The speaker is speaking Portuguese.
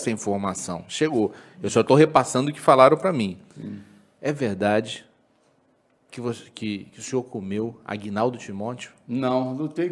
informação, chegou. Eu só estou repassando o que falaram para mim. Sim. É verdade que, você, que, que, o senhor comeu Aguinaldo Timóteo? Não, lutei